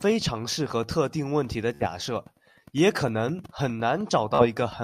非常适合特定问题的假设，也可能很难找到一个很